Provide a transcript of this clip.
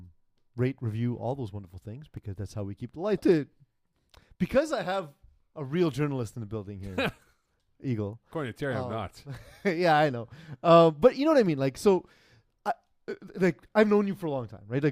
rate, review, all those wonderful things because that's how we keep the lights to, because I have a real journalist in the building here, Eagle. According to Terry, I'm um, not. yeah, I know. Um, but you know what I mean? Like, so. I, uh, like I've known you for a long time, right? Like